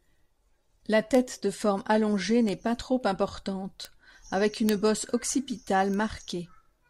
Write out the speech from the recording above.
La tête de forme allongée n'est pas trop importante, avec une bosse occipitale marquée.